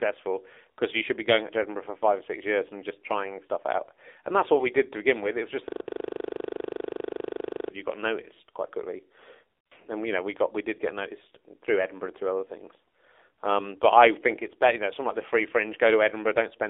successful because you should be going to Edinburgh for five or six years and just trying stuff out. And that's what we did to begin with. It was just there you got noticed quite quickly. And you know we got we did get noticed through Edinburgh through other things. Um, but I think it's better, you know, something like the free fringe, go to Edinburgh, don't spend